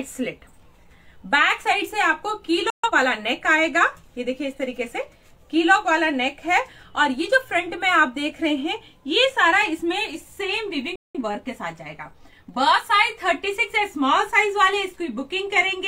slit back side से आपको कीलॉक वाला नेक आएगा ये देखिए इस तरीके से कीलॉक वाला नेक है और ये जो फ्रंट में आप देख रहे हैं ये सारा इसमें सेम विविंग वर्क के साथ जाएगा बर्थ साइज 36 है स्मॉल साइज वाले इसकी बुकिंग करेंगे